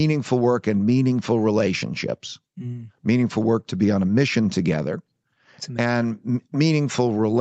meaningful work and meaningful relationships, mm. meaningful work to be on a mission together, and meaningful